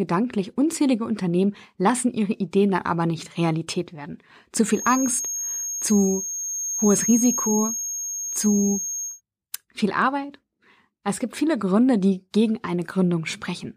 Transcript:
gedanklich unzählige Unternehmen, lassen ihre Ideen dann aber nicht Realität werden. Zu viel Angst, zu hohes Risiko, zu viel Arbeit. Es gibt viele Gründe, die gegen eine Gründung sprechen.